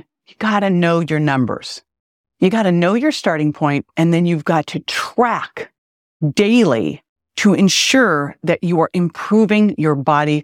you gotta know your numbers. You got to know your starting point and then you've got to track daily to ensure that you are improving your body